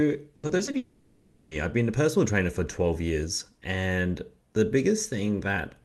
for those of me, I've been a personal trainer for 12 years, and the biggest thing that